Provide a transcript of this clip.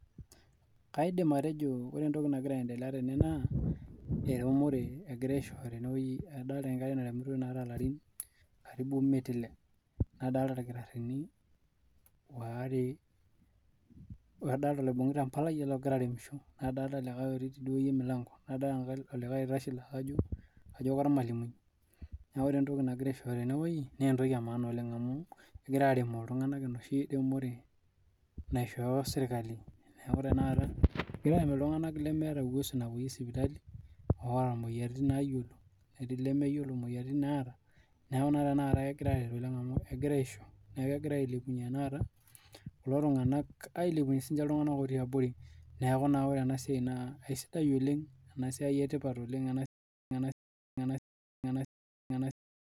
Kaidim atejo ore entoki nagira aendelea tene naa eremore egirai aishooyo tenewueji adolita enkerai naremitoi naata elarin emiet nadolita eldakitarini are adolita oloibungita embalai ologira audisho nadolita otii emilango nadolita likae laa kajo ormalimui neeku ore entoki naagirai aishooyo tenewueji naa entoki emaana amu kegirai arem iltung'ana enoshi remore naishoyo sirkali neeku egirai arem iltung'ana lemeeta uwezo napuoyie sipitali otaa moyiaritin nayiolo netii lemeyiolo moyiaritin nataa neeku naa kegirai eret tanakata aishoo niekee kegirai ailepunye tanakata kulo tung'ana ailepunye iltung'ana otii abori neeku ore enasiai naa kisidai oleng ena